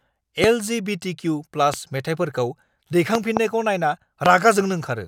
LGBTQ + मोनथायफोरखौ दैखांफिन्नायखौ नायना रागा जोंनो ओंखारो।